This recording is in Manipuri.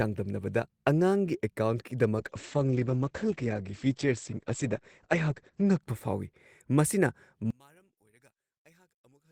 ꯆꯥꯡꯗꯝꯅꯕꯗ ꯑꯉꯥꯡꯒꯤ ꯑꯦꯀꯥꯎꯟꯒꯤꯗꯃꯛ ꯐꯪꯂꯤꯕ ꯃꯈꯜ ꯀꯌꯥꯒꯤ ꯐꯤꯆꯔꯁꯤꯡ ꯑꯁꯤꯗ ꯑꯩꯍꯥꯛ ꯉꯛꯄ ꯐꯥꯎꯋꯤ ꯫ ꯃꯁꯤꯅ ꯃꯔꯝ ꯑꯣꯏꯔꯒ ꯑꯩꯍꯥꯛ ꯑꯃꯨꯛ ꯍꯟꯅ